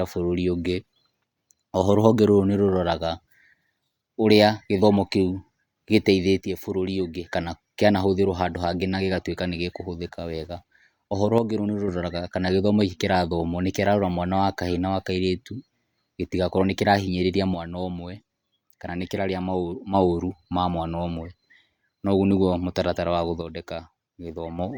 bũrũri ũngĩ. Oho rũhonge rũu nĩ rũroraga ũrĩa gĩthomo kĩu gĩteithĩtie bũrũri ũngĩ kana kĩanahũthĩrwo handũ hangĩ na gĩgatũĩka nĩgĩkũhũthĩka wega. Oho rũhonge rũu nĩ rũroraga kana gĩthomo gĩkĩ kĩrathomwo nĩkĩrarora mwana wa wakahĩ na wakairĩtũ gĩtigakorwo nĩkĩrahinyĩrĩria mwana ũmwe, kana nĩkĩraria maũru ma mwana ũmwe, na ũgũo nĩgũo mũtaratara wa gũthondeka gĩthomo